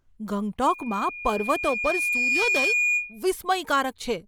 ગંગટોકમાં પર્વતો પર સૂર્યોદય વિસ્મયકારક છે.